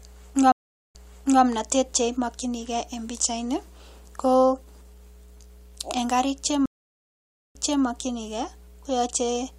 ng'omnotet chemakchinigei en pichait ni ko eng karik chemakchinigei koyochei